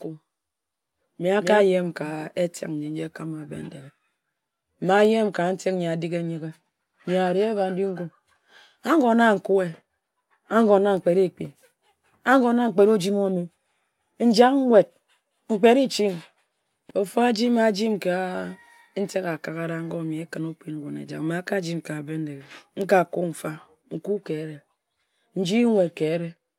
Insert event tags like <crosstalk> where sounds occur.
mme a-ka yemm ka etek nji nji abingha Bendeghe mme ayemm ka ntek yee adik ehyege. Nnye aari ebhat nji-goe agoe na nkue agoe na mkpe-re ekpin agoe na mkpe-re ojimmi omme <noise> njak nwut, nkpere ching. Ofu ajimm ajimm ka ntek akagara ngoe nyi ekǝnna okpi-mba ejak mme aka jimm nfa ka Bendeghe. Nka kue nfa nkue ka ere e.